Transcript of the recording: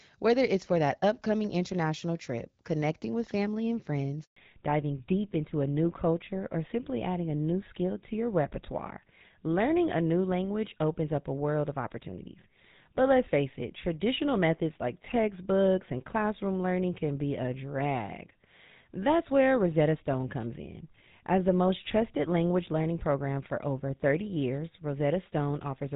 Whether it's for that upcoming international trip, connecting with family and friends, diving deep into a new culture, or simply adding a new skill to your repertoire, learning a new language opens up a world of opportunities. But let's face it, traditional methods like textbooks and classroom learning can be a drag. That's where Rosetta Stone comes in. As the most trusted language learning program for over 30 years, Rosetta Stone offers